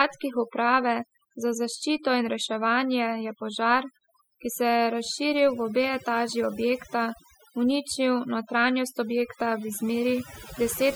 podatkih uprave za zaščito in reševanje je požar, ki se je razširil v obe etaži objekta, uničil notranjost objekta v izmeri deset